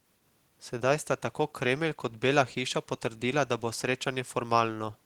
Sedaj sta tako Kremelj kot Bela hiša potrdila, da bo srečanje formalno.